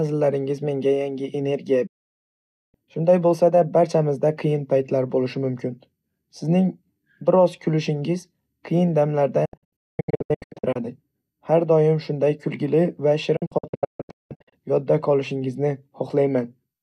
hazillaringiz menga yangi energiya Shunday bo'lsa-da, barchamizda qiyin paytlar bo'lishi mumkin. Sizning biroz kulishingiz, qiyin damlarda ko'ngilni ko'taradi. Har doim shunday kulgili va shirin xotiralar bilan yodda qolishingizni xohlayman.